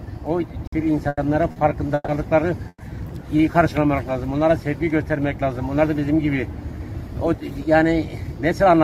O tür insanlara farkındalıkları iyi karşılamak lazım. Onlara sevgi göstermek lazım. Onlar da bizim gibi. O yani nasıl